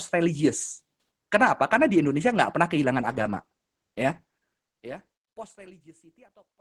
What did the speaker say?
religious. Kenapa? Karena di Indonesia nggak pernah kehilangan agama. Ya. Ya. Post religiosity atau post